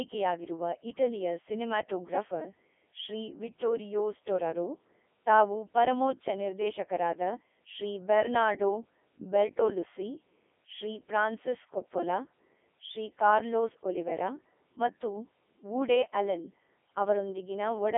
ಆಯ್ಕೆಯಾಗಿರುವ ಇಟಲಿಯ cinematographer Shri Vittorio Storaro, ತಾವು ಪರಮೋಚ್ಛ ನಿರ್ದೇಶಕರಾದ Shri Bernardo Bertolucci, Shri Francis Coppola, Shri Carlos Oliveira ಮತ್ತು ವೂಡೆ ಅಲೆನ್ ಅವರೊಂದಿಗಿನ